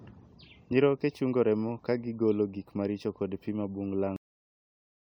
Nyiroke chungo remo ka gigolo gik maricho kod pii mabug lang'